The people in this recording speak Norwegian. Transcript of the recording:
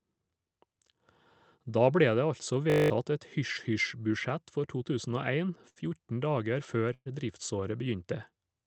Da ble det altså vedtatt et hysj-hysj-budsjett for 2001, 14 dager før driftsåret begynte.